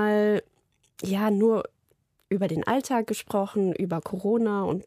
ja nur über den Alltag gesprochen, über Corona und